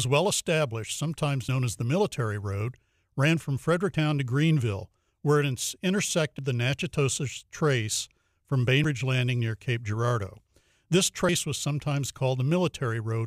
well established, sometimes known as the Military Road, ran from Fredericktown to Greenville, where it intersected the Natchitoches Trace from Bainbridge Landing near Cape Girardeau. This trace was sometimes called the Military Road